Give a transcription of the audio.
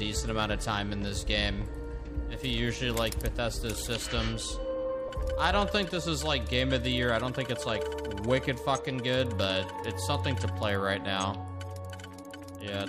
decent amount of time in this game if you usually like Bethesda's systems. I don't think this is like game of the year. I don't think it's like wicked fucking good, but it's something to play right now. Yeah,